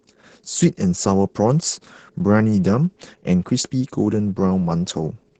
Sweet and Sour Prawns Briyani Dum and Crispy Golden Brown Mantou